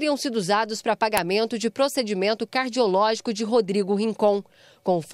teriam sido usados para pagamento de procedimento cardiológico de Rodrigo Rincon. Conforme